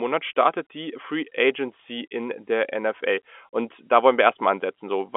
Monat startet die Free Agency in der NFL. Und da wollen wir erstmal ansetzen. So,